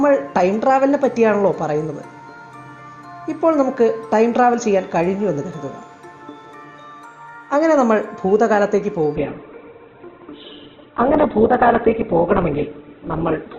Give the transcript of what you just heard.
നമ്മൾ ടൈം ട്രാവലിനെ പറ്റിയാണല്ലോ പറയുന്നത് ഇപ്പോൾ നമുക്ക് ടൈം ട്രാവൽ ചെയ്യാൻ കഴിഞ്ഞു എന്ന് കരുതുക അങ്ങനെ നമ്മൾ ഭൂതകാലത്തേക്ക് പോവുകയാണ് അങ്ങനെ ഭൂതകാലത്തേക്ക് പോകണമെങ്കിൽ നമ്മൾ